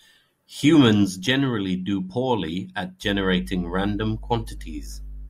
Humans generally do poorly at generating random quantities.